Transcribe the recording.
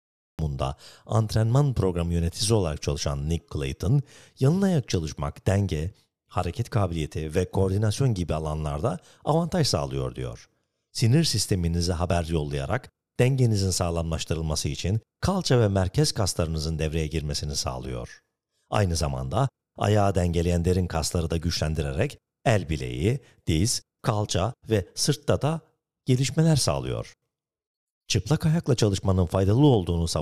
Kurumu'nda antrenman programı yöneticisi olarak çalışan Nick Clayton, yalın ayak çalışmak, denge, hareket kabiliyeti ve koordinasyon gibi alanlarda avantaj sağlıyor diyor. Sinir sisteminize haber yollayarak dengenizin sağlamlaştırılması için kalça ve merkez kaslarınızın devreye girmesini sağlıyor. Aynı zamanda ayağı dengeleyen derin kasları da güçlendirerek el bileği, diz, kalça ve sırtta da gelişmeler sağlıyor. Çıplak ayakla çalışmanın faydalı olduğunu